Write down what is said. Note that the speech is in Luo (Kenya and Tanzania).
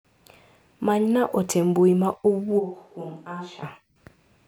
Manyy na ote mbui ma owuok kuom Asha.